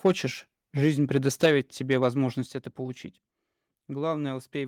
хочешь, Жизнь предоставит тебе возможность это получить. Главное, успей